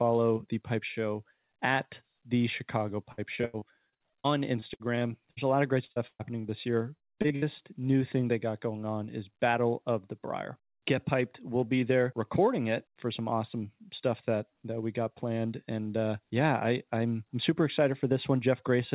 follow the Pipe Show at the Chicago Pipe Show on Instagram. There's a lot of great stuff happening this year. Biggest new thing they got going on is Battle of the Briar. Get Piped will be there recording it for some awesome stuff that that we got planned. And uh, yeah, I, I'm I'm super excited for this one. Jeff Gracik